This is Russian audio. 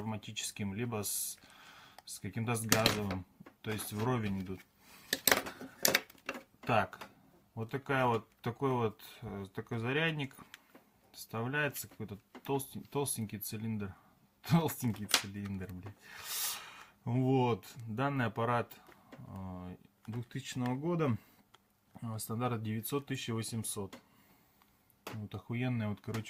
травматическим, либо с, с каким-то с газовым. То есть вровень идут. Так, вот такая вот такой вот э, такой зарядник вставляется какой-то толстенький, толстенький цилиндр, толстенький цилиндр, блядь. Вот данный аппарат 2000 э, года, э, стандарт 900 1800. Вот охуенная вот, короче,